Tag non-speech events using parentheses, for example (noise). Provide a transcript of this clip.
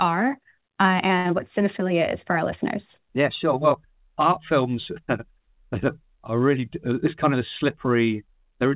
are uh, and what cinephilia is for our listeners? Yeah, sure. Well, art films (laughs) are really uh, this kind of a slippery, they're a